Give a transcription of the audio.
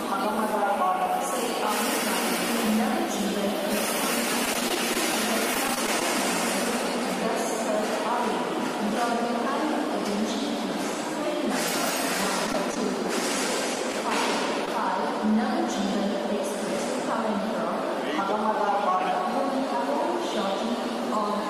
nine.